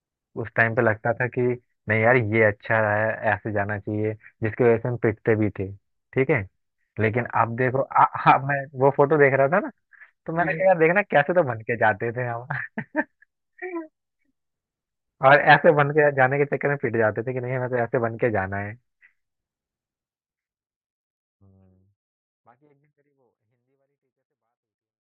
उस टाइम पे लगता था कि नहीं यार ये अच्छा है ऐसे जाना चाहिए जिसकी वजह से हम पिटते भी थे ठीक है लेकिन अब देखो आ, आ, मैं वो फोटो देख रहा था ना तो मैंने हम्म। कहा यार देखना कैसे तो बन के जाते थे हम और ऐसे बन के जाने के चक्कर में पिट जाते थे कि नहीं हमें तो ऐसे बन के जाना है हम्म बाकी एक दिन मेरी वो हिंदी वाली टीचर से बात हुई थी उनके